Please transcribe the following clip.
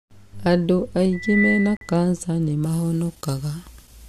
Andũ aingĩ mena cancer nĩ mahonokaga.